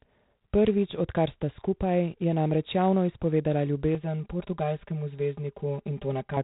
Prvič, odkar sta skupaj, je namreč javno izpovedala ljubezen portugalskemu zvezdniku in to na